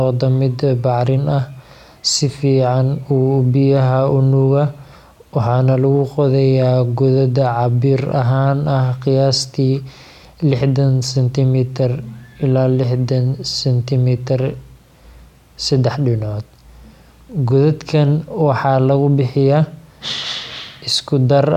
noqdaa mid bacrin ah, si fiican u biyaha u nuuga, waxaana lagu qodayaa godad cabbir ahaan ah qiyaastii 60cm x 60cm x 60cm. Godadkan waxaa lagu buuxiyaa isku dar